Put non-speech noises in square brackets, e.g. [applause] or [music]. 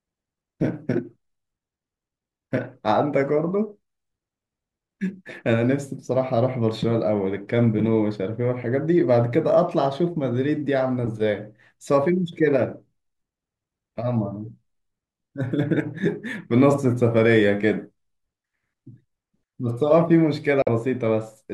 عندك برضه انا نفسي بصراحة اروح برشلونة الاول الكامب نو مش عارف ايه والحاجات دي بعد كده اطلع اشوف مدريد دي عاملة ازاي بس هو في مشكلة طبعا [laughs] في نص السفرية كده بس هو في مشكلة بسيطة بس